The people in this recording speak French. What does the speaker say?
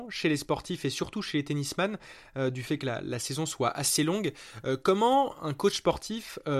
chez les sportifs et surtout chez les tennisman, euh, du fait que la, saison soit assez longue. comment un coach sportif